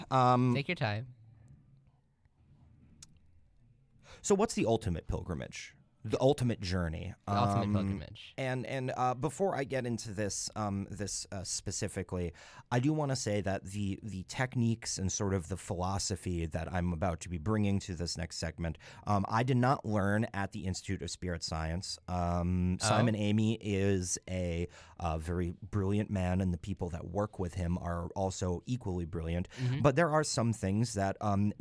Um, Take your time so, what's the ultimate pilgrimage? the ultimate journey, the um, ultimate pilgrimage. And and uh, before I get into this um, this uh, specifically, I do want to say that the the techniques and sort of the philosophy that I'm about to be bringing to this next segment, um, I did not learn at the Institute of Spirit Science. Um, oh. Simon Amy is a, a uh, very brilliant man, and the people that work with him are also equally brilliant. Mm-hmm. But there are some things that um,